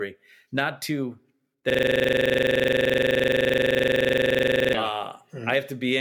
not to that Yeah. Uh, mm-hmm. I have to be